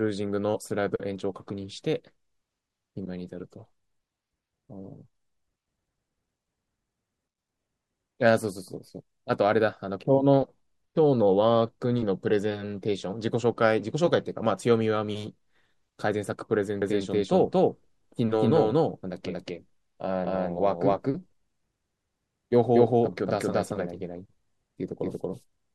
ルージングのスライド延長を確認して、今に至ると。うん、いや、そうそうそうそう。あと、あれだ。あの、今日の、今日のワーク2のプレゼンテーション、自己紹介、自己紹介っていうか、まあ、強み弱み改善策プレゼンテーションと、昨日の、なんだっけ、あの、ワーク、両方、多分今日出さないといけないっていうところ。